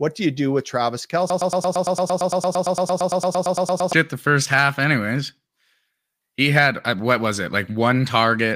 What do you do with Travis Kelce? shit the first half, anyways he had uh, what was it like one target